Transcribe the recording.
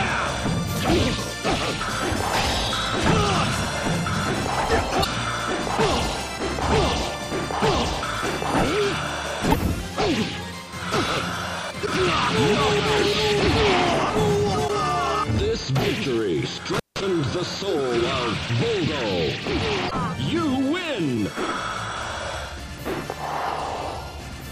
This victory strengthened the soul of Voldo. You win!